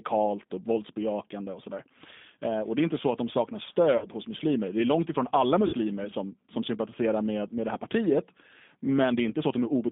radikalt och våldsbejakande och sådär. Uh, och det är inte så att de saknar stöd hos muslimer. Det är långt ifrån alla muslimer som, som sympatiserar med, med det här partiet. Men det är inte så att de är